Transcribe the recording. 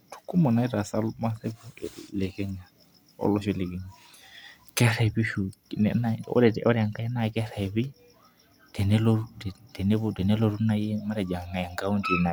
kumuok naitaasa ilmaasai le Kenya olosho lekwe, kerepi oshi, ore enkae naa kerepi tenelo nai matejo enkae nkaunti